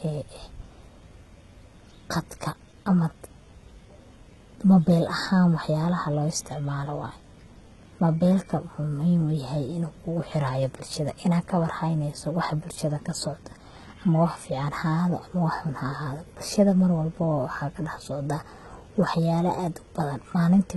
ee qadka ama mobel ahan waxyalaha la isticmaalo way, mobelka wuxuu muhim uyahay inu kugu xiirayo bulshada, ina kawar hayneyso waxa bulshada kasocdo ama wax fican ha ahaado ama wax xun ha ahaado, bulshada Mar walbobo waxa kadhax socda waxyala aad ubadan, maalinti